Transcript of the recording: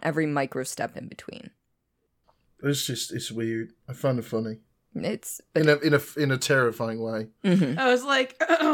every micro step in between. It's just, it's weird. I find it funny. It's in a in a in a terrifying way. Mm-hmm. I was like, I